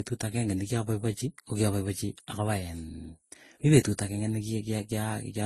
kiapaipachi ko kiapaipachi ako en mii petut ageng'e nekiarip